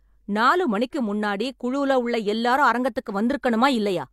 நாலு மணிக்கு முன்னாடி குழுல உள்ள எல்லாரும் அரங்கத்துக்கு வந்துருக்கணுமா இல்லையா?